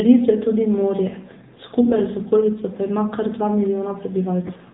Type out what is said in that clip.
Blizu je tudi morje, skupaj z okolico pa ima kar dva milijona prebivalcev.